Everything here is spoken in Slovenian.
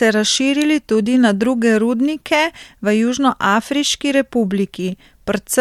se razširili tudi na druge rudnike v Južnoafriški republiki, predvsem